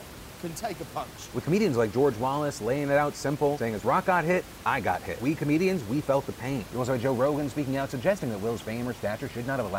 can take a punch. With comedians like George Wallace laying it out simple, saying as Rock got hit, I got hit. We comedians, we felt the pain. You also had Joe Rogan speaking out, suggesting that Will's fame or stature should not have allowed